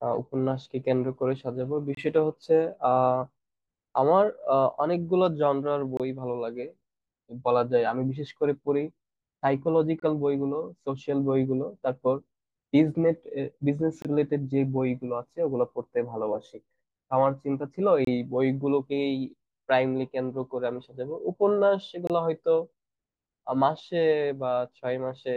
আহ, উপন্যাসকে কেন্দ্র করে সাজাবো বিষয়টা হচ্ছে আহ আমার আহ, অনেকগুলো জনরার বই ভালো লাগে বলা যায় আমি বিশেষ করে পড়ি সাইকোলজিক্যাল বইগুলো সোশ্যাল বইগুলো তারপর বিজনেস বিজনেস রিলেটেড যে বইগুলো আছে ওগুলো পড়তে ভালোবাসি আমার চিন্তা ছিল এই বইগুলোকেই প্রাইমলি কেন্দ্র করে আমি সাজাবো উপন্যাস এগুলো হয়তো আহ, মাসে বা ছয় মাসে